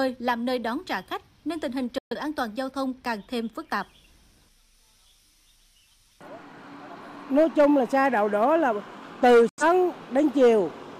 thời làm nơi đón trả khách nên tình hình trật an toàn giao thông càng thêm phức tạp. Nói chung là xe đậu đỏ là từ sáng đến chiều